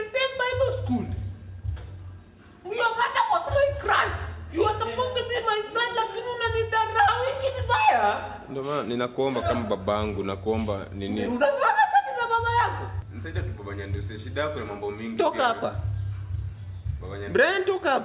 same Bible school. Your mother was my crush. You were supposed to be my son, lakini unanidharau. Hiki ni baya. Ndio maana ninakuomba kama babangu, nakuomba nini? Unavaa shati za baba yako? Nisaidie tu Baba Nyanusa, shida yako na mambo mingi. Toka hapa. Brian toka hapa.